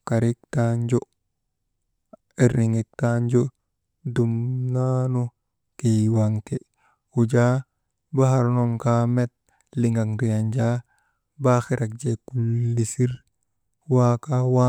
karik taanju erniŋejk taanju dumnanu keyi waŋ ti. Wujaa bahar nu kaa met liŋak ndriyan jaa baakirak jee kullisir waa kaa